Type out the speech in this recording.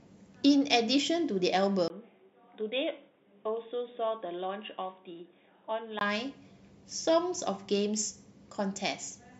in addition to the album today also saw the launch of the online Songs of Games contest